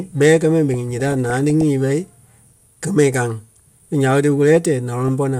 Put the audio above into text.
kpɛɛ kɛ́ mɛni ɓé ŋí yɛ dia ǹâloŋ ti nyîi ɓɛi gɛ́ mɛni káa ŋí. Nya ɓé dí worɛ̂ɛ tɛɛ naloŋ pɔ́ naa.